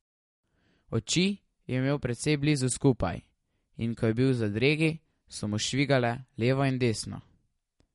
Oči je imel precej blizu skupaj, in ko je bil v zadregi, so mu švigale levo in desno.